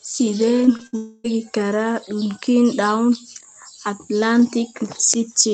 Sideen ku tagi karaa Dunkin'Donut Atlantic City?